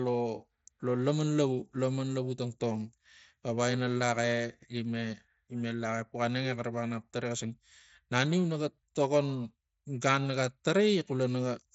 lo laman lavu laman lavu tangtang ga vakaina lax e gime gime lax epux aneng e xara vex- vexa nap ina tarai xisang naniu naga togongan naga tarai xula naga